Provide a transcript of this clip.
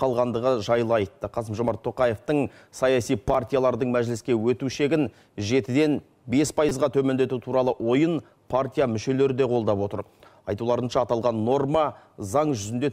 қалғандығы жайлы айтты. Қасым Жомарт Тоқаевтың саяси партиялардың мәжіліске өту шегін жетіден 5 пайызға төмендету туралы ойын партия мүшелері де қолдап отыр. Айтуларынша аталған норма заң жүзінде